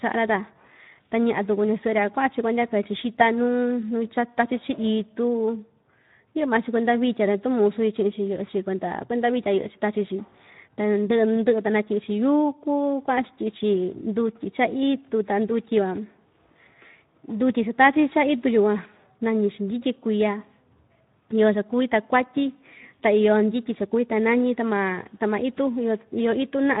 cha‑sa'a‑ra ta ña'a tuku ñasɨ'ɨ‑ra kua'an‑chi kuandyaka‑chi xita nuu nuu ichatachi‑chi itu yɨ'ɨ maa‑chi kuenda vitya ta tu musu yɨ'ɨ chi'in‑chi yɨ'ɨ‑chi kuenda kuenda vitya yɨ'ɨ‑chi tachi‑chi ta ndɨ'ɨ ndɨ'ɨ ta natyi'i‑chi yúku kua'an‑chi tyi'i‑chi ndutyi cha'a itu ta ndutyi van ndyutyi cha tachi‑chi cha'a itu yukuan nañichi ndyityi kuiya iyo cha‑kuvi takuatyi ta iyo ndyityi cha‑kuvi tanañí ta maa ta maa itu iyo iyo itu na'a